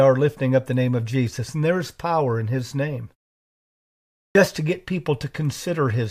are lifting up the name of Jesus, and there is power in his name just to get people to consider his